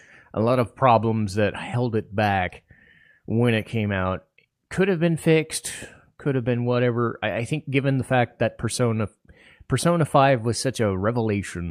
a lot of problems that held it back when it came out. Could have been fixed, could have been whatever. I, I think, given the fact that Persona Persona 5 was such a revelation